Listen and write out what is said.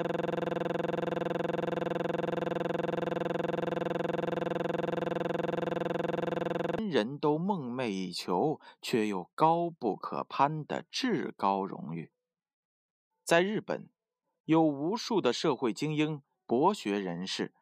人都梦寐以求却又高不可攀的至高荣誉。在日本，有无数的社会精英。博学人士